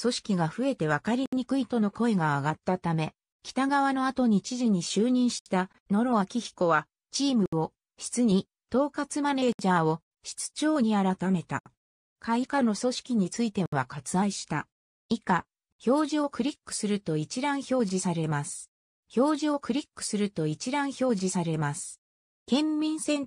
組織が増えて分かりにくいとの声が上がったため、北側の後に知事に就任した野呂明彦は、チームを、室に、統括マネージャーを、室長に改めた。会以下の組織については割愛した。以下、表示をクリックすると一覧表示されます。表示をクリックすると一覧表示されます。県民セン